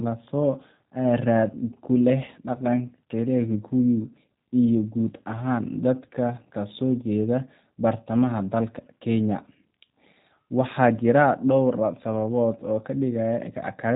laso rarad kuleh dhaqan girayo guud iyo gud ahaan dadka kasojedha bartamaha dalka kenya. Waxa jira dowr sawabod oo kadigaya